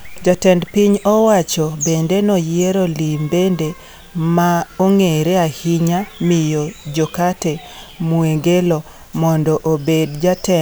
Jatend piny owacho bende noyiero limbende ma ong'ere ahinya Miyo Jokate Mwegelo mondo obed jatend